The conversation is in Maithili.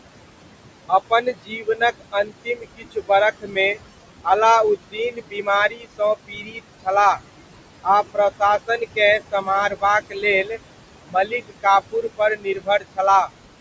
अपन जीवनक अन्तिम किछु बरखमे, अलाउद्दीन बिमारीसँ पीड़ित छलाह आ प्रशासनकेँ सम्हारबाक लेल मलिक काफूरपर निर्भर छलाह।